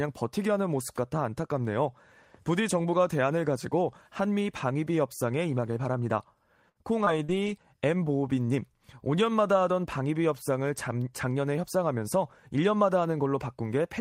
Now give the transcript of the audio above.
버티기 하는 모습 같아 안타깝네요. 부디 정부가 대안을 가지고 한미 방위비 협상에 임하길 바랍니다. 콩 아이디 엠보비님. 5년마다 하던 방위비 협상을 잠, 작년에 협상하면서 1년마다 하는 걸로 바꾼 게